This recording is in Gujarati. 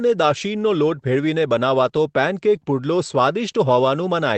અને દાશીનનો લોટ ભેળવીને બનાવાતો પેનકેક પુડલો સ્વાદિષ્ટ હોવાનું મનાય